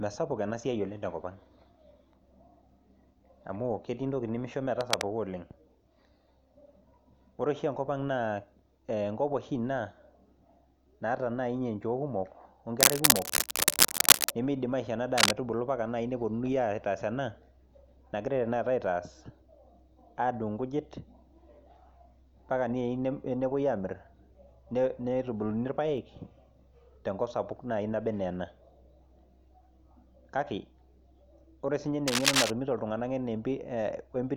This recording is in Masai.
mesapuk enasiai oleng' tenkopang' amu ketii intokitin nimisho metasapuka, ore oshi enkopang' naa enkop ina naata oshi nchoo kumok onkerai kumok, nimidim aishoo ena daa metubulu ombaka naaji nepuonini aitaas ena adung' inkujit ambaka naaji nepuoi amir , nitubuluni ilpayek tenkop sapuk naaji naba enaa ena wesininye eng'eno nagira iltung'anak atum